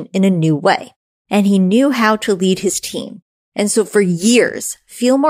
in a new way. And he knew how to lead his team. And so for years, Feelmore